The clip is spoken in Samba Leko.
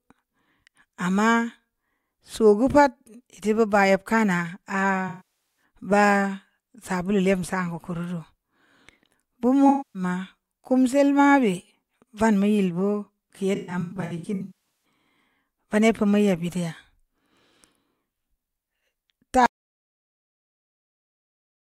ama sugu pət tii bi bə yib kənə a'a ba'a sabulu le vin sangə kurureu bumu mə kum seu lɨmbə be vən mi yilbu ke yaddə mubai kiini vanim pum nyii bidiyə ta